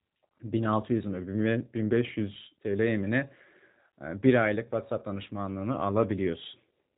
1600 mü 1500 TL yemine e, bir aylık WhatsApp danışmanlığını alabiliyorsun.